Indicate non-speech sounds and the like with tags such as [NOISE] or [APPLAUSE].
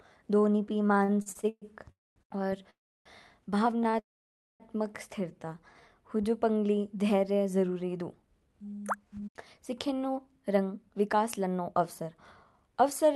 दो निपी मानसिक और भावनात्मक स्थिरता, हजू पंग ली धैर्य जरूरी दू। [NOISE] सिखनों रंग विकास लानों अफसर। अफसर